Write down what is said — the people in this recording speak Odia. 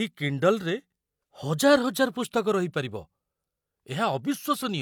'କିଣ୍ଡଲ୍'ରେ ହଜାର ହଜାର ପୁସ୍ତକ ରହିପାରିବ । ଏହା ଅବିଶ୍ୱସନୀୟ!